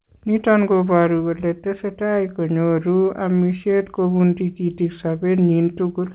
Niton koboru kolee tesetai konyoruu amisyeet kobun tikitiik sobeenyin tukul.